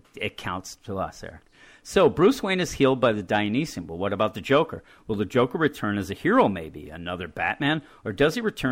it counts to us, Eric. So Bruce Wayne is healed by the Dionesium, but what about the Joker? Will the Joker return as a hero, maybe? Another Batman? Or does he return